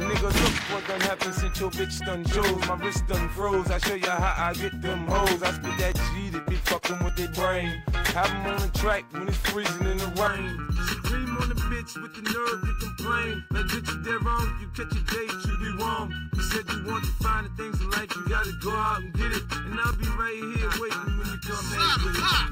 Nigga, look what done happened since your bitch done chose. My wrist done froze, I show ya how I get them hoes. I spit that G, they be fucking with their brain. Have them on the track when it's freezing in the rain. Cream on the bitch with the nerve to complain. Like, bitch, you dead wrong. You catch a date, you be wrong. You said you want to find the things in life, you gotta go out and get it. And I'll be right here waiting when you come back with it.